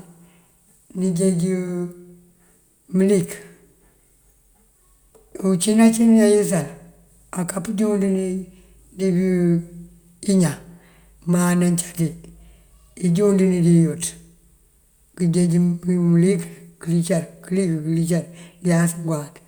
nëjeej mëlik ucína cí nayësal aká pëjundëni dibí iñan má nancaţí ijundëna dí iyoţ. Këjeej mëlik këlicar këlik këlicar ngëyas ngëwáanţ